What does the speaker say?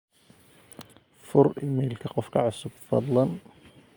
fur iimaylka qofka cusub fadhlan